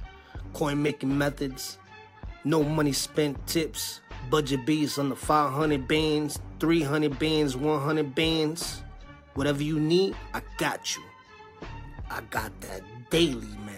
Coin making methods, no money spent tips, budget beats on the 500 bands, 300 bands, 100 bands. Whatever you need, I got you. I got that daily